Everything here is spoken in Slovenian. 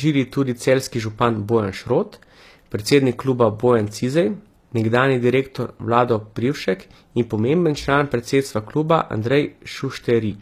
tudi celjski župan Bojan Šrot, predsednik kluba Bojan Cizej, nekdanji direktor Vlado Privšek in pomemben član predsedstva kluba Andrej Šušterič.